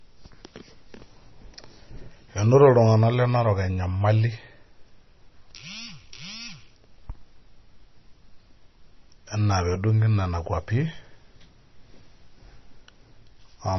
Enoto iltung'anak le Narok enyamali enaa pedung'i nena kwapi,